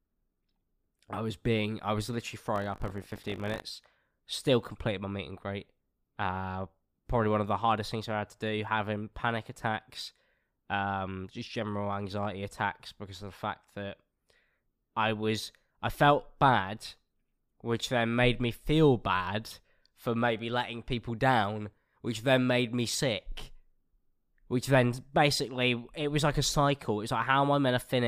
I was being, I was literally throwing up every 15 minutes. Still completed my meet and greet. Uh, probably one of the hardest things I had to do, having panic attacks, um, just general anxiety attacks because of the fact that I was I felt bad, which then made me feel bad for maybe letting people down, which then made me sick. Which then basically, it was like a cycle. It's like, how am I going to